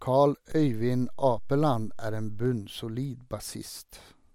Carl Øyvind Apeland er en bunnsolid bassist.